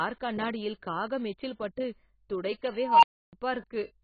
car கண்ணாடியில் காகம் எச்சில் பட்டு துடைக்கவே அருவருப்பா இருக்கு